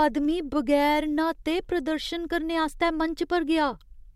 आदमी बगैर न्हाते प्रदर्शन करने आस्तै मंच पर गेआ।